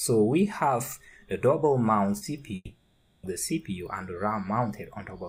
So we have the double mount CPU, the CPU and the RAM mounted on top of